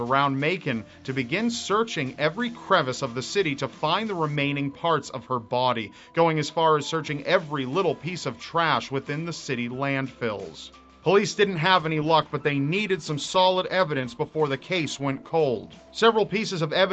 around Macon to begin searching every crevice of the city to find the remaining parts of her body going as far as searching every little piece of trash within the city landfills. Police didn't have any luck, but they needed some solid evidence before the case went cold. Several pieces of evidence